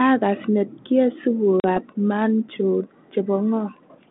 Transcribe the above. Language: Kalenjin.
Agas nedkie supukab Manchow chebo ngo